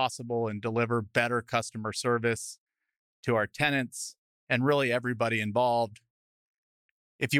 possible and deliver better customer service to our tenants and really everybody involved. If you